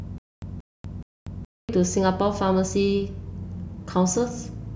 to Singapore Pharmacy Council